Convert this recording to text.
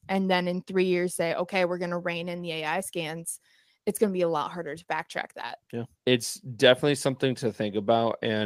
and then in three years say, okay, we're going to rein in the AI scans, it's going to be a lot harder to backtrack that. Yeah. It's definitely something to think about. And